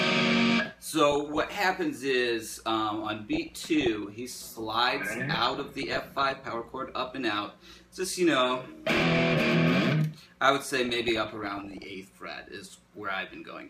So what happens is um, on beat two, he slides out of the F5 power chord up and out. Just, you know. I would say maybe up around the eighth fret is where I've been going